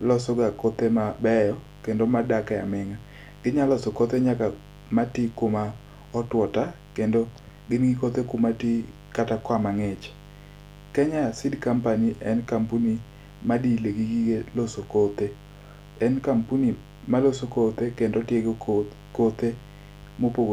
losoga kothe mabeyo kendo madak aming'a. Ginyalo loso kothe nyaka matwi kuma otwo ta kendo gin gi kothe kuma ti kata kama ng'ich. Kenya Seed Company en kampuni ma deal gi gige loso kothe. En kampuni maloso kothe kendo tiego kothe mopogore